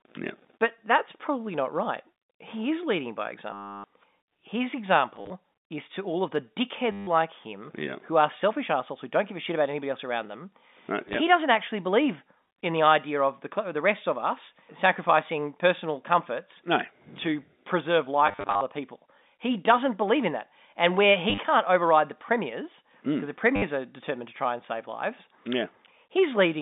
Yeah. But that's probably not right he is leading by example. His example is to all of the dickheads like him yeah. who are selfish assholes who don't give a shit about anybody else around them. Uh, yeah. He doesn't actually believe in the idea of the cl- the rest of us sacrificing personal comforts no. to preserve life of other people. He doesn't believe in that, and where he can't override the premiers hmm. because mm. the premiers are determined to try and save lives. Yeah, He's leading